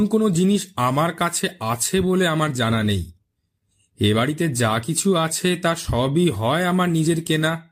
কোনো জিনিস আমার কাছে আছে বলে আমার জানা নেই এ বাড়িতে যা কিছু আছে তা সবই হয় আমার নিজের কেনা